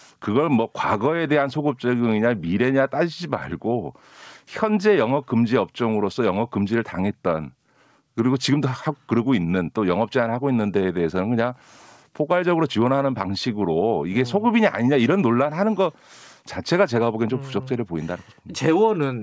그걸 뭐 과거에 대한 소급 적용이냐 미래냐 따지지 말고 현재 영업 금지 업종으로서 영업 금지를 당했던 그리고 지금도 하, 고 그러고 있는 또 영업 제한하고 있는 데에 대해서는 그냥 포괄적으로 지원하는 방식으로 이게 음. 소급이냐 아니냐 이런 논란하는 거 자체가 제가 보기엔 좀 음. 부적절해 보인다. 음. 재원은